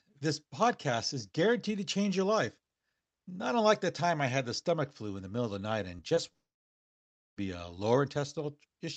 This podcast is guaranteed to change your life. Not unlike the time I had the stomach flu in the middle of the night, and just be a lower intestinal